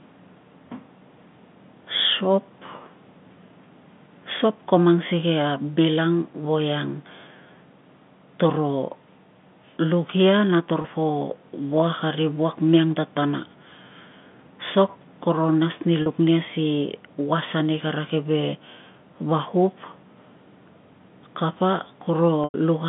Sop, sop ko mang sikei a bil ang voiang toro luk ia na toropo vuak a ri vuak miang tatana. Sop koro nas ni luk nia si uas ani kara keve vakup, kapa koro luk